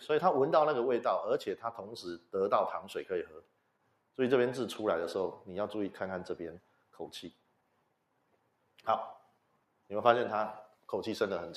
所以他闻到那个味道，而且他同时得到糖水可以喝。所以这边字出来的时候，你要注意看看这边口气。好，你会发现他口气升的很